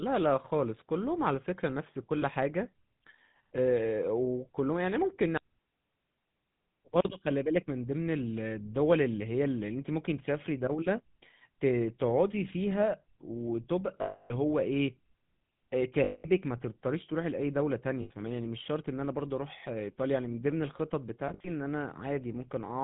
لا لا خالص كلهم على فكرة نفس كل حاجة أه، وكلهم يعني ممكن برضه خلي بالك من ضمن ال- الدول اللي هي اللي انت ممكن تسافري دولة ت- تقعدي فيها وتبقى اللي هو ايه أه، تعجبك ما تضطريش تروحي لأي دولة تانية فاهماني يعني مش شرط ان انا برضه اروح آه، ايطاليا يعني من ضمن الخطط بتاعتي ان انا عادي ممكن